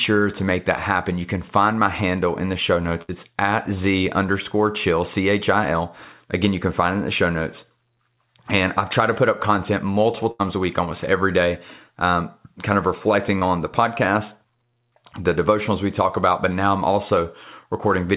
sure to make that happen. You can find my handle in the show notes. It's at Z underscore chill, C H I L. Again, you can find it in the show notes. And I've tried to put up content multiple times a week, almost every day, um, kind of reflecting on the podcast, the devotionals we talk about, but now I'm also recording